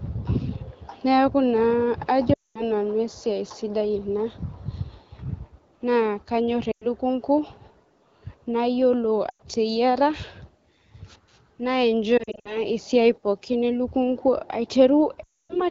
neaku na ajo nanu esiai sidai ena na kanyor elukungu nayiolo ateyiara nae enjoy esiai elukungu aiteru